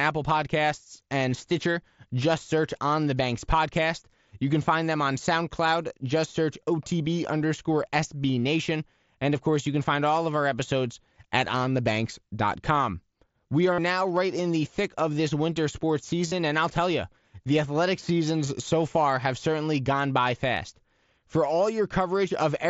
Apple Podcasts and Stitcher. Just search On the Banks Podcast. You can find them on SoundCloud. Just search OTB underscore SB Nation. And of course, you can find all of our episodes at onthebanks.com. We are now right in the thick of this winter sports season, and I'll tell you, the athletic seasons so far have certainly gone by fast. For all your coverage of